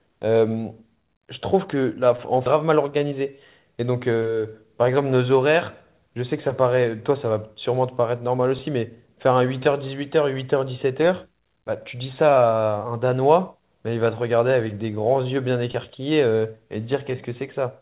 euh, je trouve que là, en grave mal organisé. Et donc, euh, par exemple, nos horaires, je sais que ça paraît, toi, ça va sûrement te paraître normal aussi, mais faire un huit heures, dix-huit heures, huit heures, dix-sept heures, bah, tu dis ça à un Danois, mais il va te regarder avec des grands yeux bien écarquillés, euh, et te dire qu'est-ce que c'est que ça.